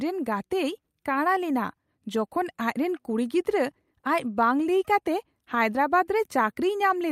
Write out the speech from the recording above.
ᱨᱮᱱ ᱜᱟᱛᱮᱭ ᱠᱟᱸᱲᱟ ᱞᱮᱱᱟ ᱡᱚᱠᱷᱚᱱ ᱟᱡ ᱨᱮᱱ ᱠᱩᱲᱤ ᱜᱤᱫᱽᱨᱟᱹ ᱟᱡ ᱵᱟᱝ ᱞᱟᱹᱭ ᱠᱟᱛᱮ ᱦᱟᱭᱫᱨᱟᱵᱟᱫ ᱨᱮ ᱪᱟᱹᱠᱨᱤᱭ ᱧᱟᱢ